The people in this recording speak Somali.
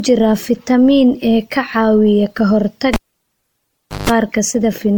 jira fiitamiin e ka caawiya ka hortagga maqaarka sida